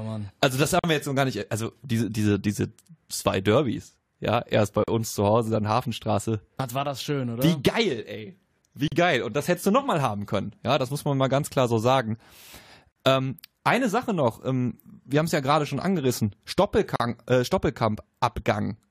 Mann. Also, das haben wir jetzt noch gar nicht. Also, diese, diese, diese zwei Derbys. Ja, erst bei uns zu Hause, dann Hafenstraße. Was war das schön, oder? Wie geil, ey. Wie geil. Und das hättest du nochmal haben können. Ja, das muss man mal ganz klar so sagen. Ähm, eine Sache noch. Ähm, wir haben es ja gerade schon angerissen. stoppelkamp Äh, Stoppelkamp